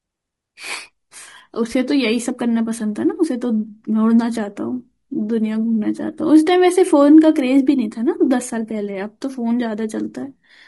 उसे तो यही सब करना पसंद था ना उसे तो मैं उड़ना चाहता हूँ दुनिया घूमना चाहता हूँ उस टाइम वैसे फोन का क्रेज भी नहीं था ना दस साल पहले अब तो फोन ज्यादा चलता है